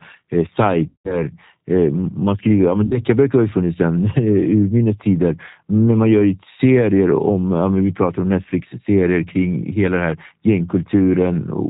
eh, sajter. Eh, man skriver, ja, men deckarböcker har ju funnits sedan eh, urminnes tider. Men man gör ju serier om, ja, men vi pratar om Netflix-serier kring hela den här gängkulturen och